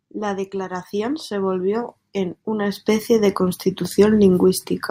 La Declaración se volvió en una especie de constitución lingüística.